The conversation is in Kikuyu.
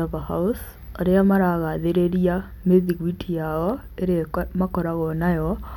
Java House, arĩa maragathĩrĩria mĩthiguiti yao ĩrĩa makoragwo nayo,